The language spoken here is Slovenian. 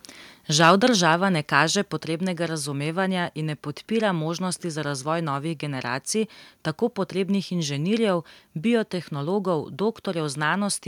Žal država ne kaže potrebnega razumevanja in ne podpira možnosti za razvoj novih generacij tako potrebnih inženirjev, biotehnologov, doktorjev znanosti,